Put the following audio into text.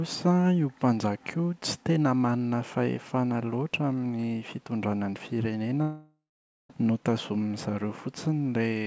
kosa io mpanjaka io tsy tena manana fahefana loatra amin’ny fitondrana ny firenena notazomin’izareo fotsiny ilay